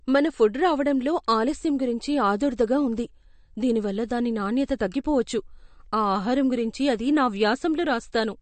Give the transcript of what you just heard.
మన ఫుడ్ రావడంలో ఆలస్యం గురించి ఆదుర్దాగా ఉంది. దీనివల్ల దాని నాణ్యత తగ్గిపోవచ్చు, ఆ ఆహారం గురించి అది నా వ్యాసంలో రాస్తాను.